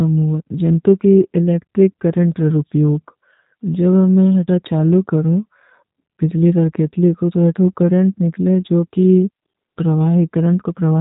କରମ ହୁଆ। ଜୈଂତୋ କୀ ଏଲେକ୍ଟ୍ରିକ କରଂଡ ରରୁପଯୋଗ ଜବ ମୈଂ ଅଥା ଚାଲୂ କରୂଂ, ବିଜଲୀ ରର କେଟଲୀ କୋ କରଂଡ ନିକଲେ ଜୋ କୀ ପ୍ରଭାଈ। କରଂଡ କୋ ପ୍ରଭାଈତ